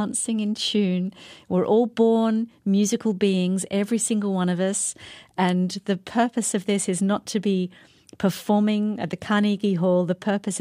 sing in tune, we're all born musical beings, every single one of us. And the purpose of this is not to be performing at the Carnegie Hall. The purpose